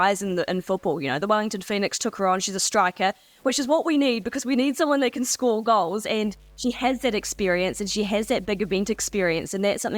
in the in football. You know, the Wellington Phoenix took her on. She's a striker which is what we need because we need someone that can score goals. And she has that experience and she has that big event experience. And that's something